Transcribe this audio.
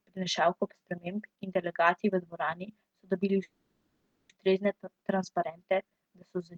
prinašalko sprememb in delegati v dvorani so dobili ustrezne transparente, da so z